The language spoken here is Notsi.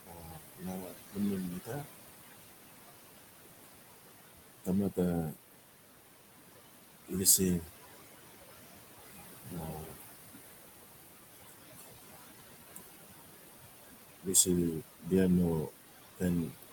a. la manman i ta. Tamat a lasi lisi bai no kind